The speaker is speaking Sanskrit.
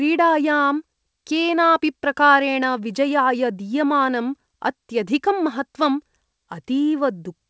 क्रीडायां केनापि प्रकारेण विजयाय दीयमानम् अत्यधिकं महत्त्वम् अतीव